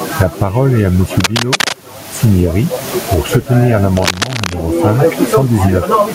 La parole est à Monsieur Dino Cinieri, pour soutenir l’amendement numéro cinq cent dix-neuf.